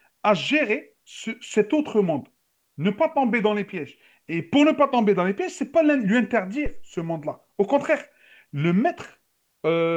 à gérer ce- cet autre monde, ne pas tomber dans les pièges. Et pour ne pas tomber dans les pièges, c'est pas l'in- lui interdire ce monde-là. Au contraire, le mettre euh,